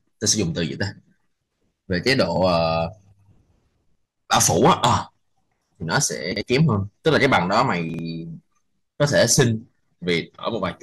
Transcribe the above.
ta sử dụng từ gì ta về cái độ ờ, bao phủ á ờ, thì nó sẽ kém hơn tức là cái bằng đó mày có thể xin việc ở một vài